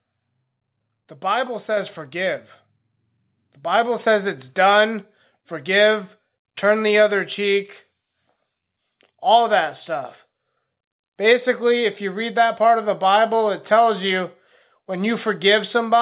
The Bible says forgive. The Bible says it's done. Forgive. Turn the other cheek all that stuff. Basically, if you read that part of the Bible, it tells you when you forgive